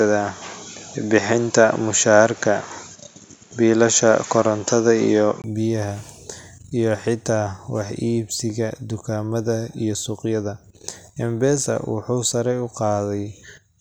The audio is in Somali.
bixinta mushaharka, biilasha korontada iyo biyaha, iyo xitaa wax iibsiga dukaamada iyo suuqyada. M-Pesa wuxuu sare u qaaday